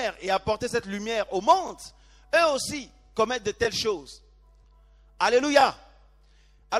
et apporter cette lumière au monde, eux aussi commettent de telles choses. Alléluia.